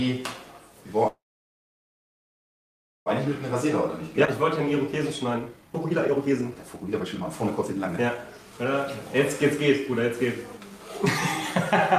wie. Boah, eigentlich mit einem Rasierer, oder nicht? Ja, ich wollte einen Irokesen schneiden. Fukuhila Irokesen. Der Fukuhila wollte ich schon mal vorne kurz hinten lang, ne? Ja. Oder? Jetzt, jetzt geht's, Bruder, jetzt geht's.